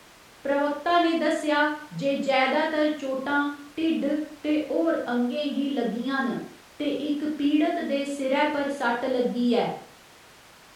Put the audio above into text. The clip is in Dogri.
प्रवक्ता ने दस्सेआ जे जैदातर चोटां ढिड्ड ते होर अंगें गी लग्गियां न, ते इक पीड़त दे सिरै पर सट्ट लग्गी ऐ।